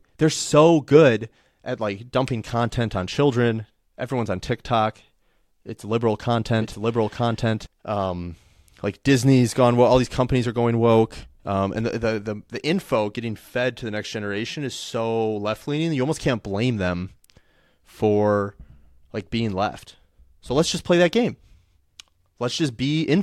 They're so good at like dumping content on children. Everyone's on TikTok. It's liberal content. Um, like Disney's gone Well, All these companies are going woke. Um, and the, the, the, the info getting fed to the next generation is so left leaning. You almost can't blame them for like being left so let's just play that game. Let's just be